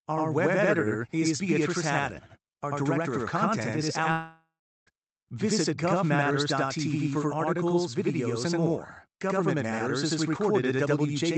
Our web editor is Beatrice Haddon. Our director of content is Alan Visit govmatters.tv for articles, videos, and more. Government Matters is recorded at WJLA